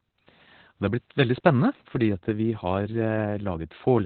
Det har blitt veldig spennede, fordi at vi har laget